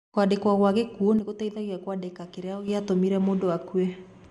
Kũandĩkwo gwa gĩkuũ nĩ gũteithagia kwandĩka kĩrĩa gĩatũmire mũndũ akue.